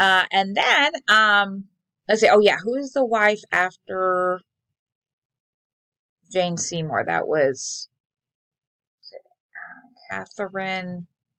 Uh, and then, um, let's see. Oh yeah, who is the wife after Jane Seymour? That was Catherine.